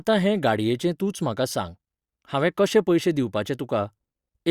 आतां हे गाडयेचें तूंच म्हाका सांग. हांवें कशे पयशे दिवपाचे तुकां ?